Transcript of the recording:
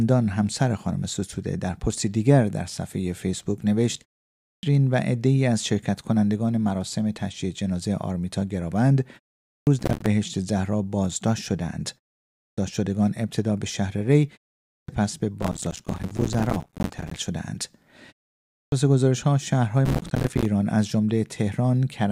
خندان همسر خانم ستوده در پستی دیگر در صفحه فیسبوک نوشت نسرین و ای از شرکت کنندگان مراسم تشییع جنازه آرمیتا گراوند امروز در بهشت زهرا بازداشت شدند بازداشت شدگان ابتدا به شهر ری سپس به بازداشتگاه وزرا منتقل شدند اساس گزارش ها شهرهای مختلف ایران از جمله تهران، کرج